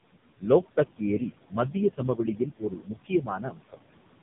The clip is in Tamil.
லோக்தக் ஏரி மத்திய சமவெளியின் ஒரு முக்கியமான அம்சம்.